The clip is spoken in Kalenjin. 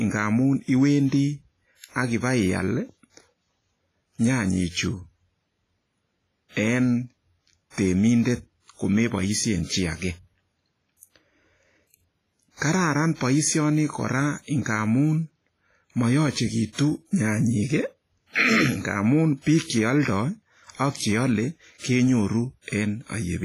ngamun iwendi akibaial nyanyek chu eng temindet komeboishen kiy age kararan boishoni kora ngamun mayochekitu nyanyek ngamun biik cheoldoi ak cheolei kenyoru eng oyepindo.